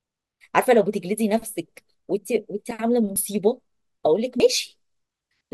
عارفه لو بتجلدي نفسك وانت وانت عامله مصيبه اقول لك ماشي